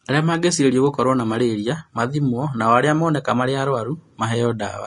Arĩa mangĩcirĩrio gũkorũo na malaria mathimwo nao arĩa moneka marĩ arwaru mahoe dawa